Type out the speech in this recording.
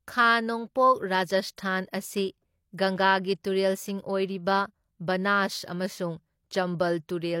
ꯈꯥ ꯅꯣꯡꯄꯣꯛ ꯔꯥꯖꯁꯊꯥꯟ ꯑꯁꯤ ꯒꯪꯒꯥꯒꯤ ꯇꯨꯔꯦꯜꯁꯤꯡ ꯑꯣꯏꯔꯤꯕ ꯕꯅꯥꯁ ꯑꯃꯁꯨꯡ ꯆꯝꯕꯜ